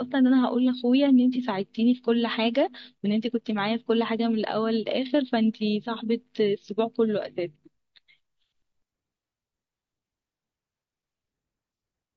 اصلا ان انا هقول لاخويا ان انت ساعدتيني في كل حاجه وان انت كنت معايا في كل حاجه من الاول للاخر فانت صاحبه الاسبوع كله اساسا